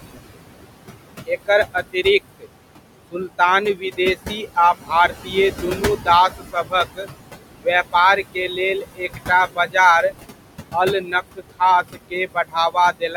एकर अतिरिक्त, सुल्तान विदेशी आ भारतीय दुनु दाससभक व्यापारकेलेल एकटा बजार, अल नखखास के बढावा